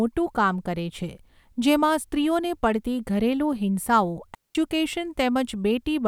મોટું કામ કરે છે. જેમાં સ્ત્રીઓને પડતી ઘરેલુ હિંસાઓ ઍજ્યુકેશન તેમજ બેટી